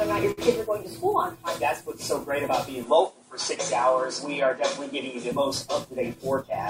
or not your kids are going to school on time. That's what's so great about being local for six hours. We are definitely giving you the most up-to-date forecast.